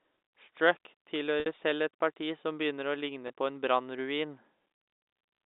Struck tilhører selv et parti som begynner å ligne på en brannruin.